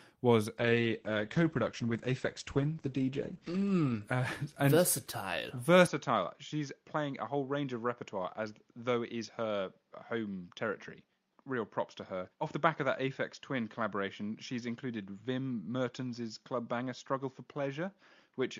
was a uh, co-production with Aphex Twin, the DJ. Mm, uh, and versatile. Versatile. She's playing a whole range of repertoire as though it is her home territory real props to her. Off the back of that Aphex Twin collaboration, she's included Wim Mertens' club banger Struggle for Pleasure, which some